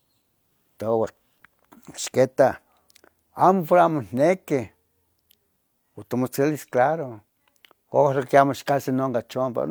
Ictoua ixquetah amo por amo nique, tomotzilis claro, ojal que amo ixcansi non gachon pero